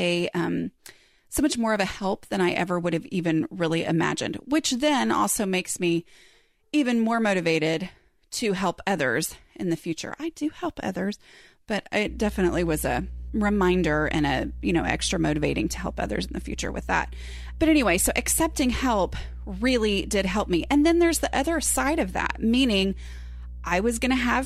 a um, so much more of a help than I ever would have even really imagined, which then also makes me even more motivated to help others in the future. I do help others, but it definitely was a reminder and a, you know, extra motivating to help others in the future with that. But anyway, so accepting help really did help me. And then there's the other side of that, meaning I was going to have